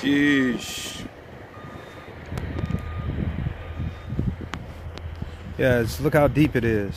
Sheesh. Yeah, just look how deep it is.